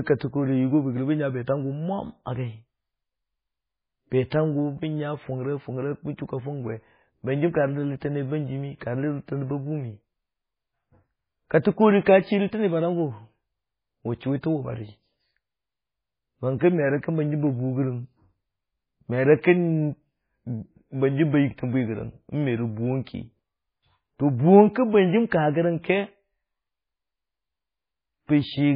Bətanggʊ bən nya fʊng rə-fʊngəri bən nya ka fʊng gwe, banjim karə dəllitəta neebə banjiim, ba bʊʊwʊm, kattəkori ka chiirə tən niibarangu, wʊ chʊwe tən wʊ bare bəngkə. Merə kən hangim ba bʊʊ rəng, merə kən hanjiin ba yɨgtən bwi gərəng nime rə bʊʊng ki, bʊʊng kə hanjim ka gərəng ke bə diiga